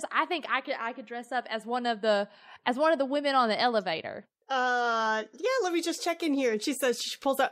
I think I could I could dress up as one of the as one of the women on the elevator. Uh yeah, let me just check in here. And she says she pulls out